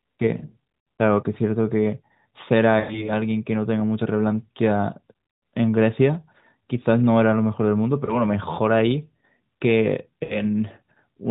que, claro que es cierto que ser ahí alguien que no tenga mucha relevancia en Grecia, quizás no era lo mejor del mundo, pero mejor ahí que en